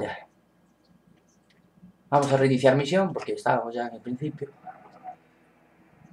Vamos a reiniciar misión porque estábamos ya en el principio.